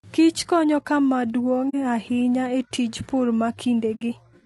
Kich konyo kama duong' ahinya e tij pur ma kindegi.